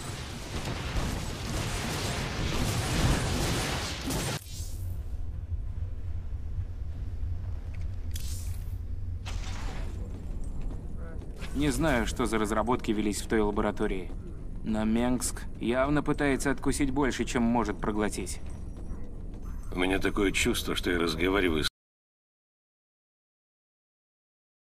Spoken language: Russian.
знаю, что за разработки велись в той лаборатории. Но Менгск явно пытается откусить больше, чем может проглотить. У меня такое чувство, что я разговариваю